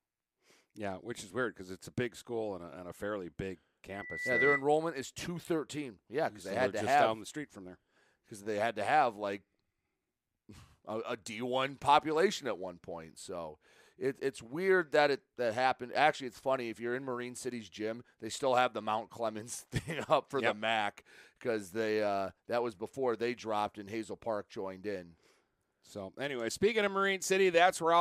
Yeah, which is weird because it's a big school and a, and a fairly big campus. Yeah, there. their enrollment is 213. Yeah, because so they had to just have down the street from there. Because they had to have like a a D1 population at one point. So it, it's weird that it that happened. Actually, it's funny if you're in Marine City's gym, they still have the Mount Clemens thing up for yep. the MAC because they uh, that was before they dropped and Hazel Park joined in. So anyway, speaking of Marine City, that's where I'll